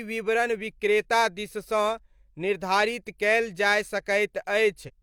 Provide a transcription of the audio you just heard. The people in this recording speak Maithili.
विवरण विक्रेता दिससँ निर्धारित कयल जाय सकैत अछि।